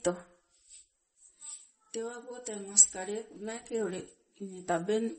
Tewago tee moska ule lepo meeke inne tabeng.